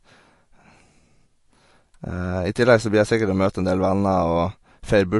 I tillegg så blir jeg sikkert å møte en del venner og feire